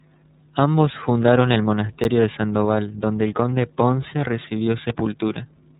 Ambos fundaron el Monasterio de Sandoval donde el conde Ponce recibió sepultura.